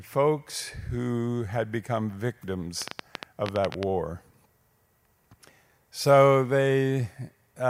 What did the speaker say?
folks who had become victims of that war. So they uh,